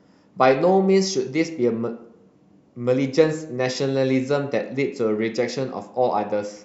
by no means should this be a malignant nationalism that lead a rejection of all others